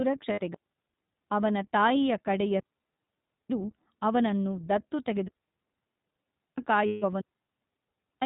ಸುರಕ್ಷತೆಗಾಗಿ, ಅವನ ತಾಯಿಯ ಕಡೆಯ ಅವನನ್ನು ದತ್ತು ತೆಗೆದುಕೊಳ್ಳಲು ದನಕಾಯುವವನೊಬ್ಬನಿಗೆ ಸಹಾಯ